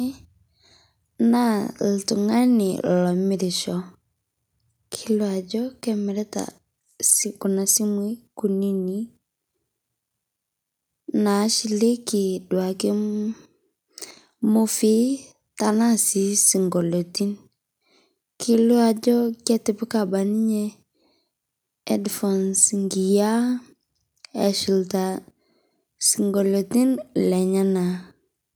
naa ltung'ani lomirisho. Keileo ajoo kemiritaa kuna simui nkunini naashilekii duake mofii tana sii sing'olotin. Keleo ajoo ketipaa abaki ninye head phones nkinyaa eshilitaa sing'olotin lenyana.